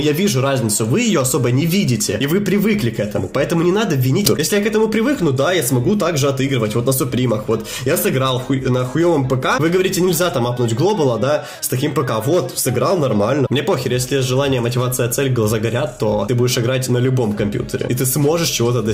я вижу разницу. Вы ее особо не видите, и вы привыкли к этому. Поэтому не надо винить Если я к этому привыкну, да, я смогу также отыгрывать. Вот на супримах, вот я сыграл хуй, на хуевом ПК. Вы говорите, нельзя там апнуть глобала, было, да, с таким ПК. Вот, сыграл нормально. Мне похер, если желание, мотивация, цель, глаза горят, то ты будешь играть на любом компьютере. И ты сможешь чего-то